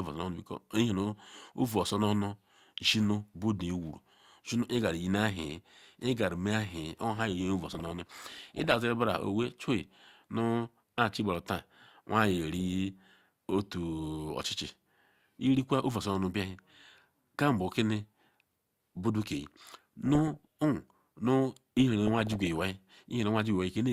ovu oso nu onu because ihe na owu oso nu onu yosinu budu iwuru nukpo igaru yenu ewhi kpo igara yeyi ewhi yabu nhe yeye obu oso nu onu, idaziri nbram owee choi nu kpa chiburu taa nu anwa yeri otu ochichi irikole ovu oso nu onu biam ka bu kini budu keni kiri owu